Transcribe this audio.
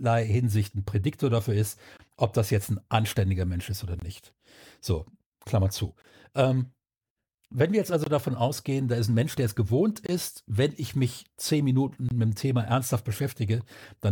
Hinsicht ein Prädiktor dafür ist, ob das jetzt ein anständiger Mensch ist oder nicht. So, Klammer zu. Ähm, wenn wir jetzt also davon ausgehen, da ist ein Mensch, der es gewohnt ist, wenn ich mich zehn Minuten mit dem Thema ernsthaft beschäftige, dann